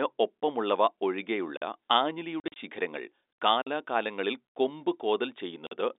ഒപ്പമുള്ളവ ഒഴികെയുള്ള ആഞ്ഞിലിയുടെ ശിഖരങ്ങൾ കാലാ കാലങ്ങളിൽ കൊമ്പു കോതൽ ചെയ്യുന്നത്